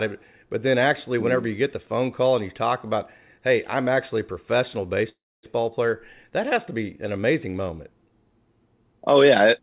it, but then actually whenever mm-hmm. you get the phone call and you talk about, hey, I'm actually a professional baseball player, that has to be an amazing moment. Oh yeah, it,